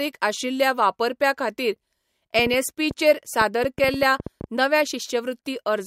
तारीख आशिल्ल्या वापरप्या खातीर एनएसपी चेर सादर केल्ल्या नव्या शिश्यवृत्ती